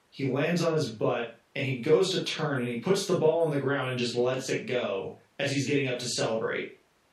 he lands on his butt, and he goes to turn and he puts the ball on the ground and just lets it go as he's getting up to celebrate.